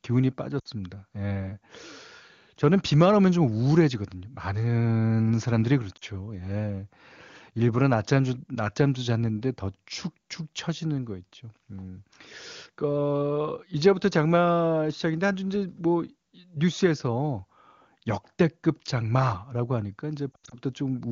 기운이 빠졌습니다. 예. 저는 비만 오면 좀 우울해지거든요. 많은 사람들이 그렇죠. 예. 일부러 낮잠 주, 낮잠도 잤는데 더 축축 처지는 거 있죠. 음. 그, 이제부터 장마 시작인데 한 주 이제 뭐 뉴스에서 역대급 장마라고 하니까 이제 벌써부터 좀